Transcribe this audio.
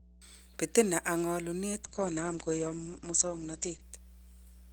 Bitina ak ngo'lunet konam koyom musoknotet.